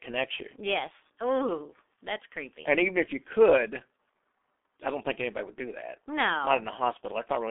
connects you. Yes. Ooh, that's creepy. And even if you could, I don't think anybody would do that. No. Not in a hospital. That's not really